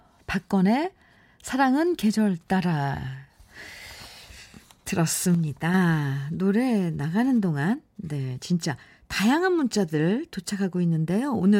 박건의 사랑은 계절 따라 들었습니다. 노래 나가는 동안, 네, 진짜 다양한 문자들 도착하고 있는데요. 오늘